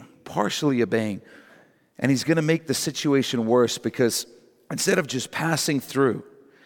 partially obeying. And he's going to make the situation worse because instead of just passing through,